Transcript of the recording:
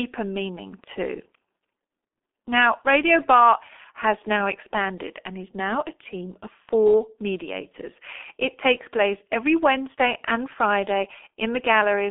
deeper meaning too. Now, Radio Bart has now expanded and is now a team of four mediators. It takes place every Wednesday and Friday in the galleries